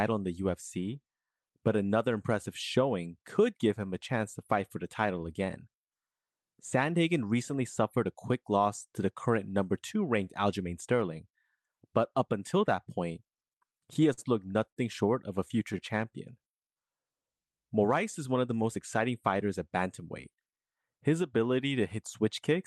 in the UFC, but another impressive showing could give him a chance to fight for the title again. Sandhagen recently suffered a quick loss to the current number two ranked Aljamain Sterling, but up until that point, he has looked nothing short of a future champion. Moraes is one of the most exciting fighters at bantamweight. His ability to hit switch kicks